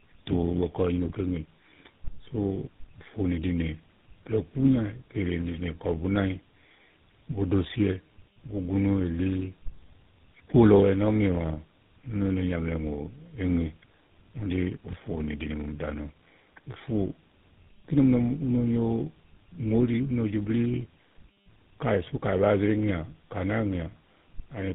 tòo ígbɔké ɔwɔ nyréwu ké ŋè. Sú ùfù nì ɖìnè blɛ̀ɛ ikúnyà kile nìɖìnè kayi bùú nɛ ányi, bu ɖo siwɛ bugunu èli, ikpó lɔɔwɛ ni ɔwɛ ɛ ŋè maa úni ú no nyaàmlɛ ùŋò éŋe. Úni ɖí ùfù nìɖinè màa ɔmi ɖàa nɔ, ùfùù kíni ɔmi nɔ ni u no nyo ùŋò óɖi ú no jo blíí. Káèè sú kayi bàáa zré ŋeà, ka à nàáa ŋèà, ani